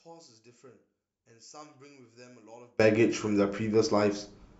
horse is different and some bring with them A lot of baggage from their previous lives